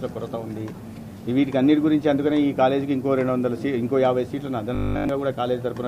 కొరత ఉంది వీటికి అన్నిటి గురించి అందుకనే ఈ కాలేజీకి ఇంకో రెండు వందల సీ ఇంకో యాభై సీట్లను అదనకంగా కూడా కాలేజ్ తరఫున